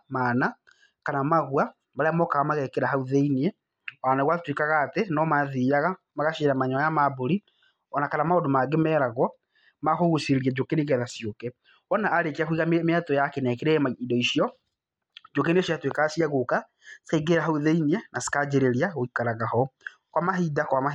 mana kana magũa marĩa mokaga magekĩra haũ thĩiniĩ, ona nĩgwatũĩkaga atĩ no mathiaga magacina manyoya ma mbũri ona kana maũndũ mangĩ meragwo ma kũgucĩrĩria njũkĩ nĩgetha ciũke, wona arĩkia kũiga mĩatũ yake na ekĩre indo icio, njũkĩ nĩcĩatũĩkaga cia gũka cikaingĩra hau thĩiniĩ na cikambĩrĩria gũikaraga ho. Kwa mahinda kwa